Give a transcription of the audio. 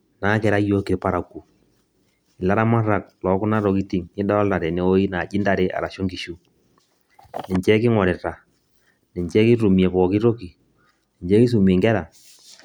naa kira yiok irparakuo. Ilaramatak lokuna tokiting nidolta tenewoi naji ntare arashu nkishu. Ninche king'orita, ninche kitumie pooki toki, ninche kisuma nkera,